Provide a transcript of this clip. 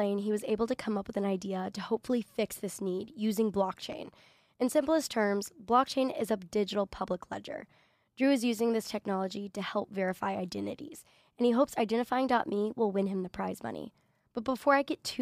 plane, he was able to come up with an idea to hopefully fix this need using blockchain. In simplest terms, blockchain is a digital public ledger. Drew is using this technology to help verify identities, and he hopes identifying.me will win him the prize money. But before I get too